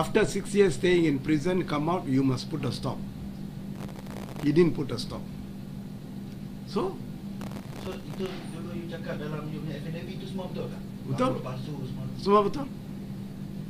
after six years staying in prison come out you must put a stop he didn't put a stop so so itu dulu you cakap dalam you academy itu semua betul tak? betul palsu semua semua betul